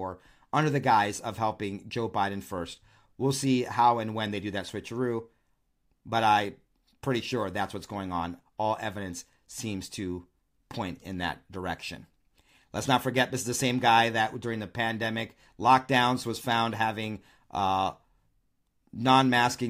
under the guise of helping Joe Biden first. We'll see how and when they do that switcheroo, but I'm pretty sure that's what's going on. All evidence seems to point in that direction. Let's not forget this is the same guy that during the pandemic lockdowns was found having uh, non-masking,